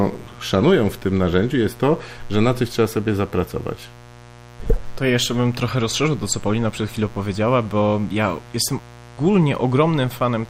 którą szanują w tym narzędziu, jest to, że na coś trzeba sobie zapracować. To jeszcze bym trochę rozszerzył to, co Paulina przed chwilą powiedziała, bo ja jestem ogólnie ogromnym fanem